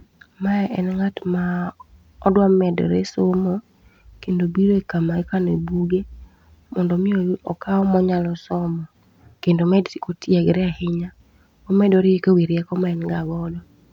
mae en ng'at ma odwa medore somo. Kendo obiro e kama ikane buge, mondo mi okaw monyalo somo. Kendo omed kotiegre ahinya, omedo rieko ewi rieko ma enga godo,